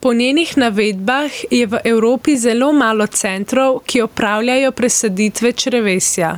Po njenih navedbah je v Evropi zelo malo centrov, ki opravljajo presaditve črevesja.